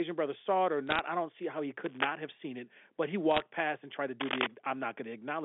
Asian brother saw it or not. I don't see how he could not have seen it, but he walked past and tried to do the I'm not going to acknowledge